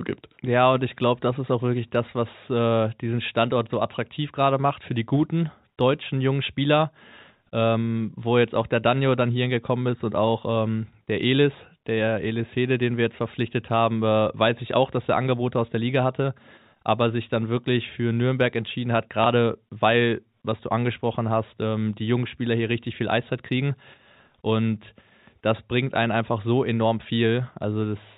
gibt. Ja, und ich glaube, das ist auch wirklich das, was äh, diesen Standort so attraktiv gerade macht für die guten deutschen jungen Spieler. Ähm, wo jetzt auch der Danjo dann hierhin gekommen ist und auch ähm, der Elis, der Elis Hede, den wir jetzt verpflichtet haben, äh, weiß ich auch, dass er Angebote aus der Liga hatte, aber sich dann wirklich für Nürnberg entschieden hat, gerade weil was du angesprochen hast, ähm, die jungen Spieler hier richtig viel Eiszeit kriegen. Und das bringt einen einfach so enorm viel. Also das